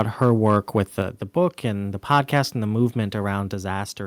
about her work with the, the book and the podcast and the movement around disaster